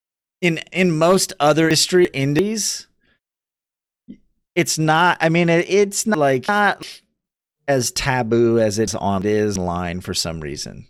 in in most other industries it's not i mean it, it's not like as taboo as it is online for some reason